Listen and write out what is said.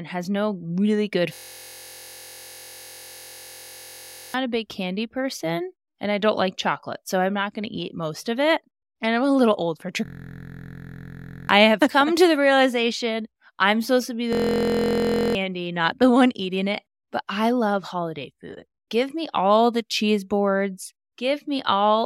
has no really good not a big candy person and I don't like chocolate, so I'm not going to eat most of it. And I'm a little old for trick I have come to the realization I'm supposed to be the candy, not the one eating it. But I love holiday food. Give me all the cheese boards, give me all